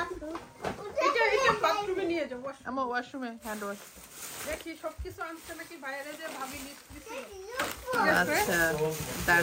আমার ওয়াশরুমে hand wash দেখি সবকিছু আনছে নাকি বাইরে যে ভাবি লিস্ট দিছিল আচ্ছা